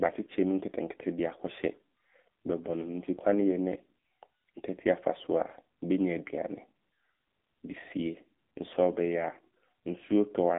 akyekyɛm nketenkete de akɔhyɛ bɛbɔn mu. Nti kwan yei ne ntɛtea fa so a bɛnya aduane de sie nsɛ ɔbɛyɛ a nsuo tɔ